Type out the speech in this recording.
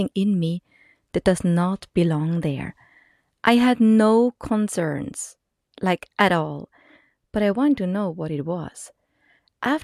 in me that does not belong there. I had no concerns, like at all, but I want to know what it was. After